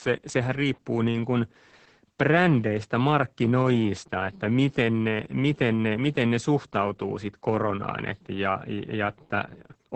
se, sehän riippuu niin kuin – brändeistä, markkinoijista, että miten ne, miten ne, miten ne suhtautuu sit koronaan että ja, ja että